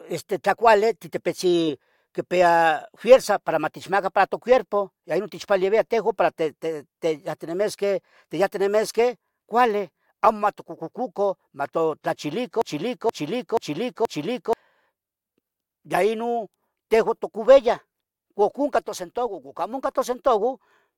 tlacuali tipetzin quipeya fierza matechmaca para tocuerpo uo inon techpalevia pa tiyahtinimisqueh cualih, amo matimococan matotlachilican ya ino tehuan tocoviah uo oncah tosentaguo